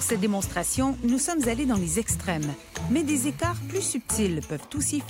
cette démonstration, nous sommes allés dans les extrêmes, mais des écarts plus subtils peuvent aussi